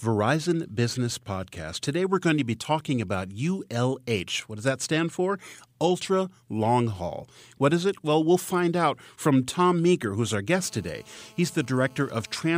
Verizon Business Podcast. Today, we're going to be talking about ULH. What does that stand for? Ultra Long Haul. What is it? Well, we'll find out from Tom Meagher, who's our guest today. He's the Director of